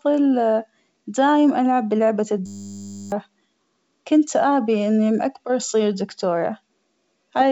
أفظل دايم ألعب بلعبة الدكتورة، كنت أبى لما أكبر أصير دكتورة ، هاى